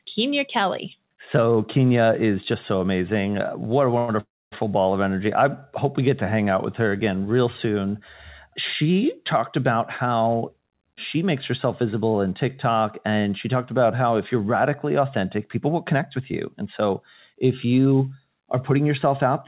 Kenya Kelly. So Kenya is just so amazing. What a wonderful ball of energy. I hope we get to hang out with her again real soon. She talked about how she makes herself visible in TikTok. And she talked about how if you're radically authentic, people will connect with you. And so if you are putting yourself out